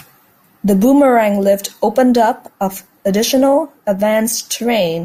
The Boomerang lift opened up of additional advanced terrain